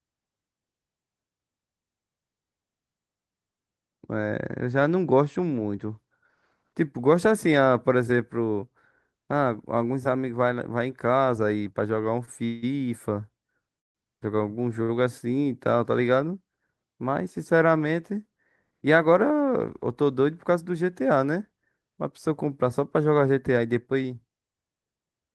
é, eu já não gosto muito. Tipo, gosto assim, ah, por exemplo, ah, alguns amigos vai, lá- vai em casa aí pra jogar um FIFA, jogar algum jogo assim e tal, tá ligado? Mas, sinceramente, e agora eu tô doido por causa do GTA, né? Uma pessoa comprar só pra jogar GTA e depois,